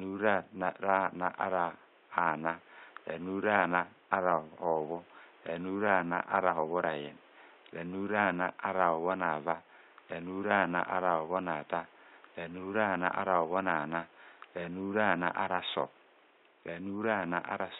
rana ara ana ranurana ara hobho, ranu rana ara hobhorayen, ranurana ara hobhonava, ranu rana ara obhonatar, ranu rana ara obhonana, ranu rana ara sub, ranu rana ara